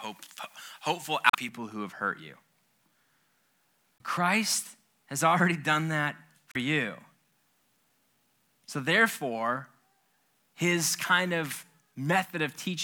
hope, hopeful people who have hurt you. But Christ has already done that you. So, therefore, his kind of method of teaching